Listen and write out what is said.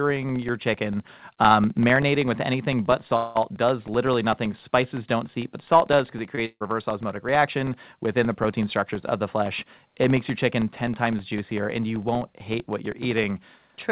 curing your chicken. Um, marinating with anything but salt does literally nothing. Spices don't seep, but salt does because it creates reverse osmotic reaction within the protein structures of the flesh. It makes your chicken 10 times juicier and you won't hate what you're eating. True.